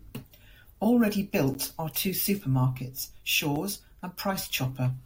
Already built are two supermarkets, Shaw's and Price Chopper.